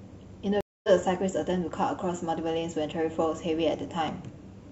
in the the cyclist attempted to cut across multiple lanes when traffic flow was heavy at that time